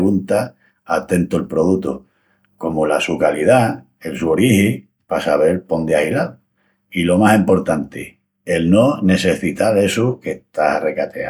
preguntas a tentu'l produtu, comu la su calidá i el su origi, pa sabel póndi ahilal. I lo más emportanti, el no nessecital essu qu'estás a recateal.